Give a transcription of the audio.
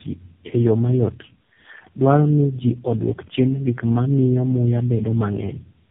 ji e yo mayot, dwaro ni ji odwok chien gik ma miyo muya bedo mang'eny.